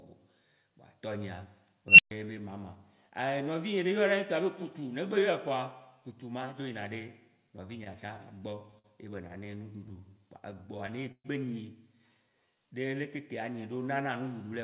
kpoa tɔnyea be mama. Nɔvinye ɖe yɔna ye tɔa be kputu, ne gbe yɔe kpɔa kputu ma dzo yina ɖe nɔvinyea tsã gbɔ ye be nanɛ nuɖuɖu. Kpoa egbɔa megbe nyi ɖe leke anyi ɖo nana nuɖuɖu le